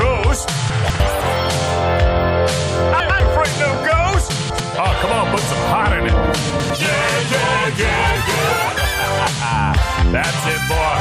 That's it, boy.